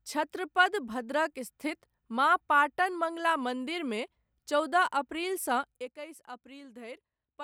छत्रपद भद्रक स्थित, माँ पाटन मङ्गला मन्दिरमे, चौदह अप्रैलसँ एकैस अप्रैल धरि,